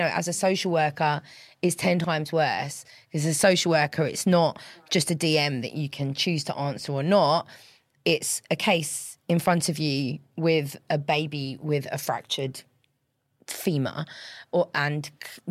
know as a social worker is ten times worse because as a social worker it's not just a DM that you can choose to answer or not. It's a case in front of you with a baby with a fractured femur, or and